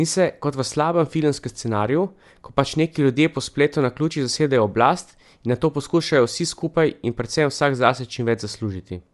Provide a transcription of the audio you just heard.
se kot v slabem filmskem scenariju, ko pač neki ljudje po spletu naključij zasedejo oblast in nato poskušajo vsi skupaj in predvsem vsak zase čim več zaslužiti.